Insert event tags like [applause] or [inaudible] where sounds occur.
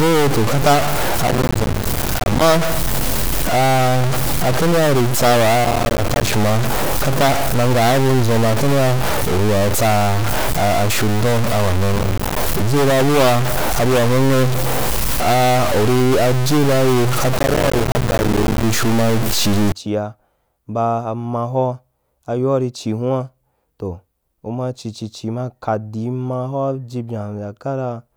iyo to kata abu ndʒun ama a a kundea uri tsa a [hesitation] wa tashuma, kata na ngaabu ndʒun ba kindea uri tsa a fyudin wa nwe nwe ijiye ba bua abuwa nwe nwe a [hesitation] uri aje baye kata bu baa uri hada wea ye nai chi chi chia ba mma huan, agoa uri chī huan, toh uba chi chi chi ma ka dii ma hoa ma hoa gben mbya kara